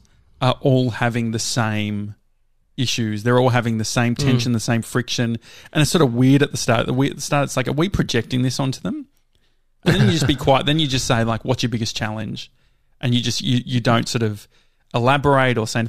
are all having the same issues. They're all having the same mm. tension, mm. the same friction. And it's sort of weird at the start. At the start, it's like, are we projecting this onto them? And then you just be quiet. Then you just say like, "What's your biggest challenge?" And you just you you don't sort of elaborate or say